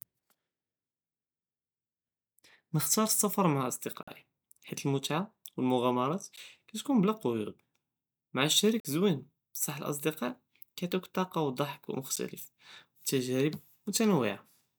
נקטר אספר מע אסדקאאי חית אלמתעה ו אלמאג'מראת, כתכון בלא קיווד, מע אששאריק זוין, בסח אלאסדקאא קיעטוכ אלטאקה ו אד'דחכ, ו ת'ג'ארב מועתניה.